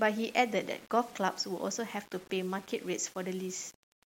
but he added that golf clubs would also have to pay market rates for the lease